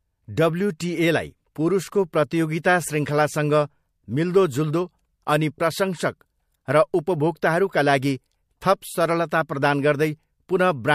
डब्ल्युटिएलाई पुरुषको प्रतियोगिता शृङ्खलासँग मिल्दोजुल्दो अनि प्रशंसक र उपभोक्ताहरूका लागि थप सरलता प्रदान गर्दै पुन